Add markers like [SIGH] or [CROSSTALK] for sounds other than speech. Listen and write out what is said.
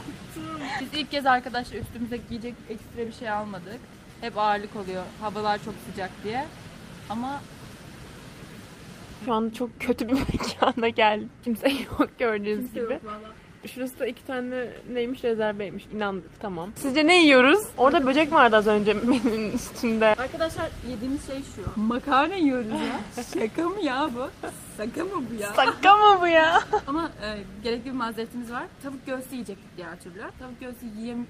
[LAUGHS] Biz ilk kez arkadaşlar üstümüze giyecek ekstra bir şey almadık hep ağırlık oluyor. Havalar çok sıcak diye. Ama şu an çok kötü bir [LAUGHS] mekana geldik. Kimse yok gördüğünüz Kimse gibi. Yok, vallahi. Şurası da iki tane neymiş rezerveymiş. İnandık tamam. Sizce ne yiyoruz? Orada böcek vardı az önce menünün [LAUGHS] üstünde. Arkadaşlar yediğimiz şey şu. Makarna yiyoruz ya. Şaka mı ya bu? Saka mı bu ya? Saka mı bu ya? [LAUGHS] Ama e, gerekli bir mazeretimiz var. Tavuk göğsü yiyecektik diğer türlü. Tavuk göğsü yiyem,